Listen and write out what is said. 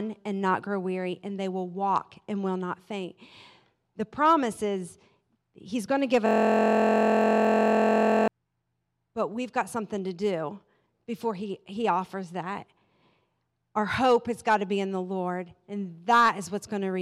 and not grow weary, and they will walk and will not faint. The promise is He's going to give but we've got something to do before He, he offers that. Our hope has got to be in the Lord, and that is what's going to